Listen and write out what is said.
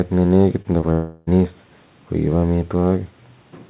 nenegit nebo chinise koib omitwogik